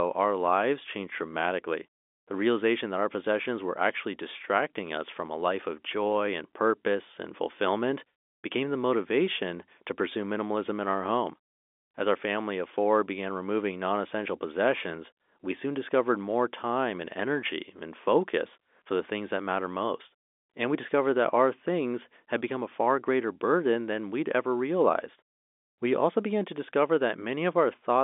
our lives changed dramatically. The realization that our possessions were actually distracting us from a life of joy and purpose and fulfillment became the motivation to pursue minimalism in our home. As our family of four began removing non essential possessions, we soon discovered more time and energy and focus for the things that matter most. And we discovered that our things had become a far greater burden than we'd ever realized. We also began to discover that many of our thoughts